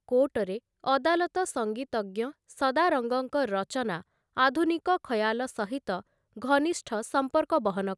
କୋର୍ଟରେ ଅଦାଲତ ସଙ୍ଗୀତଜ୍ଞ ସଦାରଙ୍ଗଙ୍କ ରଚନା ଆଧୁନିକ ଖୟାଲ ସହିତ ଘନିଷ୍ଠ ସମ୍ପର୍କ ବହନ